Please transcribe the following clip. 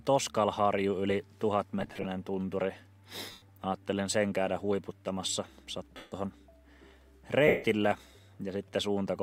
Toskalharju yli tuhatmetrinen tunturi. Ajattelin sen käydä huiputtamassa, sattuu tuohon reitille ja sitten suunta